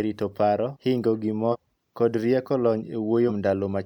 rito paro, hingo gimoro, kod rieko lony e wuoyo ndalo